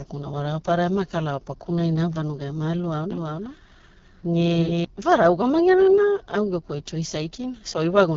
upukuna waraopara emakalao pakunai ne au vanugai ama aluaona. Ne vaara augamagiana na au geku ai choice aikina. So ewaguna